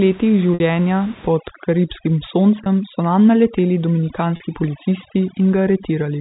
letih življenja pod karibskih soncem so nanj naleteli dominikanski policisti in ga aretirali.